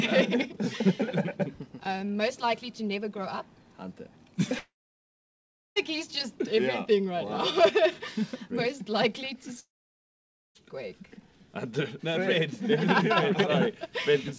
Okay. Um, uh, most likely to never grow up. Hunter. like he's just everything yeah. right wow. now. most likely to earthquake. Hunter. No, Fred. Fred. Sorry. Fred can